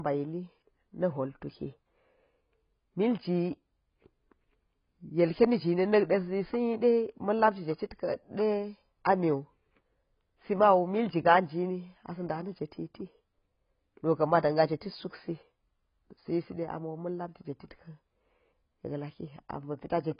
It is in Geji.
ba yili na̱ whol tuki, milji yilkeniji na̱k de sa̱ yisin de ma̱n lamit ka̱ de amiwu siman milji gajini asa̱ da̱ na̱ jetiti nu ka̱m ma danga jetiti suk si siyisidelama ma̱n la̱mti jetit ka̱n yek laki ama̱ pita